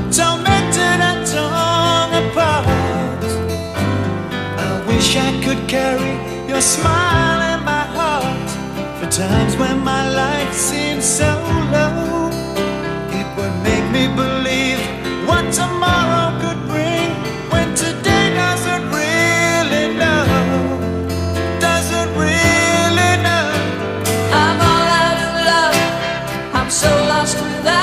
Tormented and torn apart. I wish I could carry your smile in my heart for times when my life seems so. so lost without